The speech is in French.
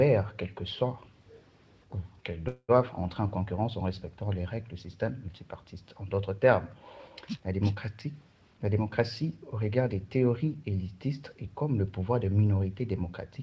ouvert, quelque soit qu'elles doivent entrer en concurrence en respectant les règles du système multipartiste. En d'autres termes, la démocratie, la démocratie au regard des théories élitistes est comme le pouvoir de minorités démocratiques